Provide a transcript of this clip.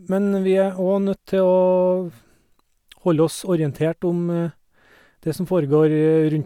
Men vi er óg nødt til å v holde oss orientert om det som foregår rundt